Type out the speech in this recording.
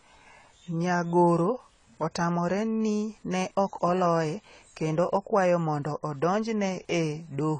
Nyagoro otamore ni ne ok oloye, kendo okwayo mondo odonjne e doho